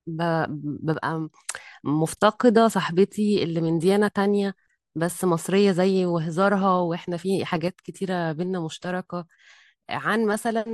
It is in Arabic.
ب- ببقى مفتقدة صاحبتي اللي من ديانة تانية بس مصرية زيي وهزارها واحنا في حاجات كتيرة بينا مشتركة عن مثلا